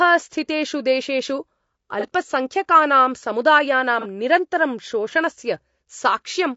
स्थितेषु देशेषु अल्पसङ्ख्यकानां समुदायानां निरन्तरम् शोषणस्य साक्ष्यं